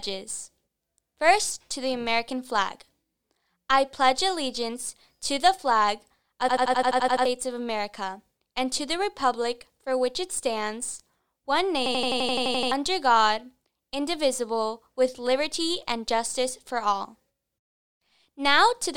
pledges. First, to the American flag. I pledge allegiance to the flag of States of America and to the republic for which it stands, one under God, indivisible, with liberty and justice for all. Now to the